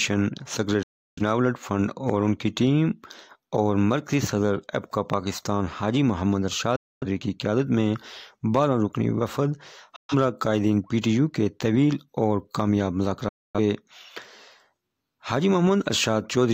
secretary benevolent fund اور ان کی ٹیم اور مرکزی صدر ابکا پاکستان حاجی محمد ارشاد چودھری کی قیادت میں بارہ رکنی وفد ہمراہ قائدین پی ٹی یو کے طویل اور کامیاب مذاکرات ہوئے حاجی محمد ارشاد چودھری